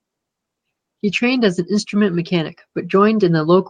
He trained as an instrument mechanic but joined the local